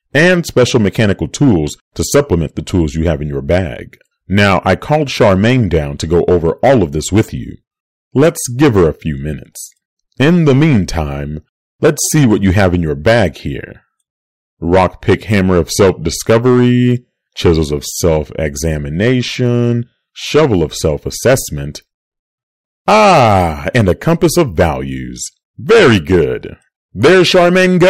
and special mechanical tools to supplement the tools you have in your bag. Now, I called Charmaine down to go over all of this with you. Let's give her a few minutes. In the meantime, let's see what you have in your bag here. Rock pick hammer of self discovery, chisels of self examination, shovel of self assessment. Ah, and a compass of values. Very good. There Charmaine